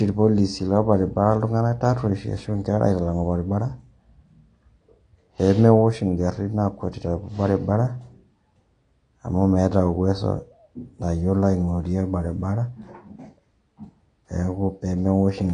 irpolisi lorbaribara iltung'anak tarruoshi ashu inkera aitalang' orbaribara, pemewosh igarrin nakuetita torbaribara, amu meeta uwezo nayiolo aing'orie orbaribara, neeku pemewosh